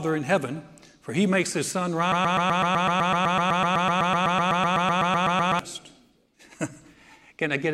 in heaven. For he makes his sun rise unjust. Can I get